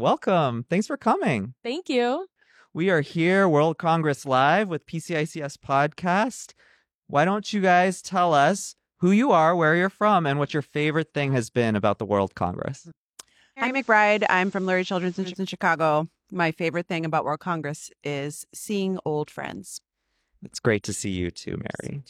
Welcome. Thanks for coming. Thank you. We are here, World Congress Live with PCICS Podcast. Why don't you guys tell us who you are, where you're from, and what your favorite thing has been about the World Congress? I'm Mary McBride. I'm from Lurie Children's in Chicago. My favorite thing about World Congress is seeing old friends. It's great to see you too, Mary.